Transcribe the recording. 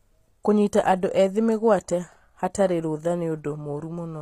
Kũnyita andũ ethĩ mĩgwate hatarĩ rũtha nĩ ũndũ mũũru mũno